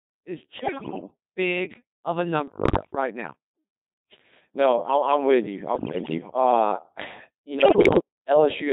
is too big of a number right now. No, I'm with you. I'm with you. Uh, you know, LSU